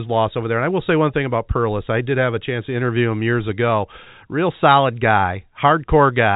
loss over there. And I will say one thing about Perles: I did have a chance to interview him years ago. Real solid guy, hardcore guy,